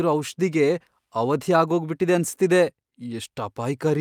ಔಷ್ಧಿಗೆ ಅವಧಿ ಆಗೋಗ್ಬಿಟಿದೆ ಅನ್ಸ್ತಿದೆ, ಎಷ್ಟ್ ಅಪಾಯ್ಕಾರಿ